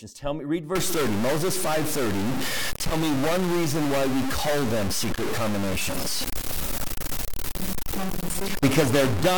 Tell me, read verse 30, Moses 5:30. Tell me one reason why we call them secret combinations. Because they're done